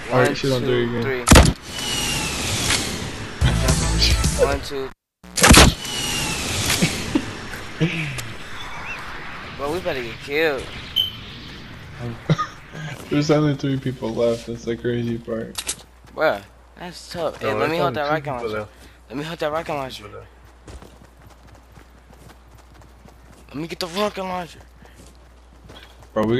Alright, shoot on three again. Three. One, two, Bro, we better get killed. There's only three people left. That's the crazy part. Bro, that's tough. No, hey, let me hold that rocket launcher. Let me hold that rocket launcher. Let me get the rocket launcher. Bro, we,